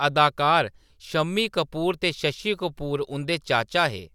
अदाकार शम्मी कपूर ते शशि कपूर उंʼदे चाचा हे।